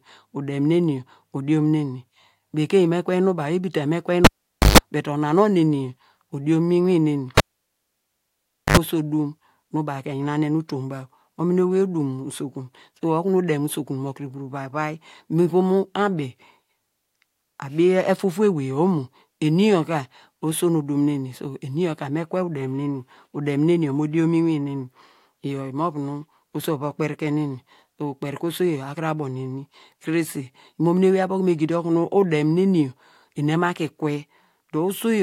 udem neni yor odiom nu eni bekeny me kwe inum baw, ebita me kwe inum bedi ona nu onu eni yor odiom mu inwin neni, oso odum nu baw ka eyiyan nu utom baw onuni owei odum usokun tuwo okunu udem usokun mo vur va vai mu ivom abi efufu ewey yor omo, eni yor ka oso nu odum nu eni, eni yor ka me kwe udem neni, udem neni yor mo diom mu ini neni, iyor imovu nu oso ova kperiken nu eni, ukperike oso yor akuru abo nu eni krese imomini ewey abo okunu me gidi okunu udem meni ini ema ku kwe, dor oso yor